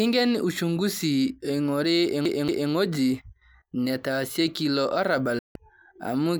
ekiingen ushunguzi oing'ori ewueji netaasieki ilo arabal, amu